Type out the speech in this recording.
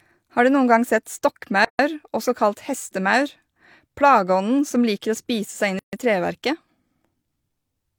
Har du noen gang sett stokkmaur , også kalt hestemaur, plageånden som liker å spise seg inn i treverket?